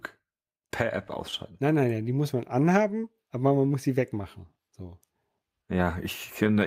Glück per App ausschalten. Nein, nein, ja, die muss man anhaben, aber man muss sie wegmachen. So. Ja, ich kenne